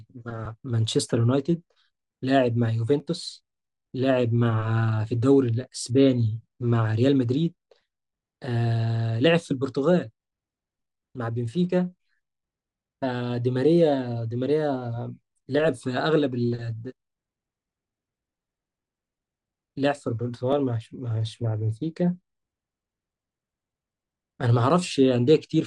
مع مانشستر يونايتد لاعب مع يوفنتوس لاعب مع في الدوري الاسباني مع ريال مدريد آه لعب في البرتغال مع بنفيكا آه دي ماريا دي ماريا لعب في اغلب ال... لعب في البرتغال مع مع, مع بنفيكا انا ما اعرفش انديه كتير